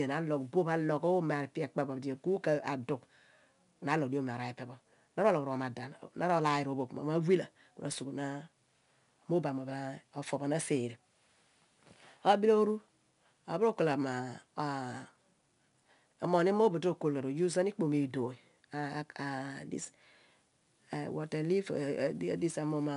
boph aloqh oomo ipe ekpe bo di agugh ka dugh na loghan di oomo araari pe pho na logho ro madan na ro lany ro phogh mo ma wila na sughuron ajereh obile aru amoodopho amuen pho rokol emoqh mooboph di ro kiol ghan ro use qhen ikpom idoonyi